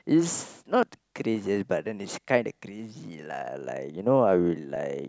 is not craziest but then is kind of crazy lah you know I would like